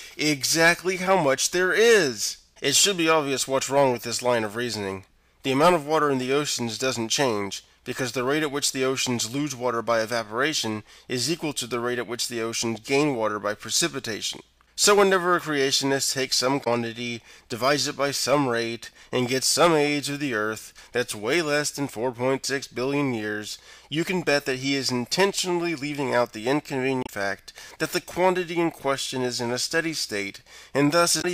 Exactly how much there is! It should be obvious what's wrong with this line of reasoning. The amount of water in the oceans doesn't change because the rate at which the oceans lose water by evaporation is equal to the rate at which the oceans gain water by precipitation. So whenever a creationist takes some quantity, divides it by some rate, and gets some age of the Earth that's way less than 4.6 billion years, you can bet that he is intentionally leaving out the inconvenient fact that the quantity in question is in a steady state, and thus